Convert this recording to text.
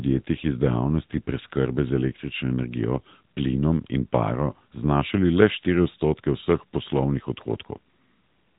podjetjih iz dejavnosti preskrbe z električno energijo, plinom in paro znašali le štiri odstotke vseh poslovnih odhodkov.